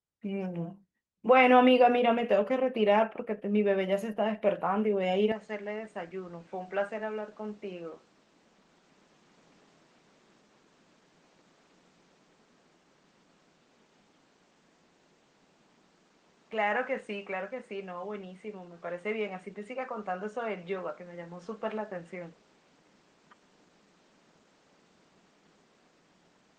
Mm. Bueno, amiga, mira, me tengo que retirar porque te- mi bebé ya se está despertando y voy a ir a hacerle desayuno. Fue un placer hablar contigo. Claro que sí, claro que sí, no, buenísimo, me parece bien. Así te siga contando eso del yoga, que me llamó súper la atención.